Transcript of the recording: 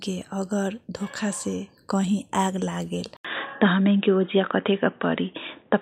के अगर धोखा से कही आग लागेल त हामी के कथी करेके परी त